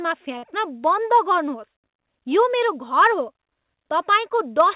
फ्याँक्न बन्द गर्नुहोस्। यो मेरो घर हो, तपाईँको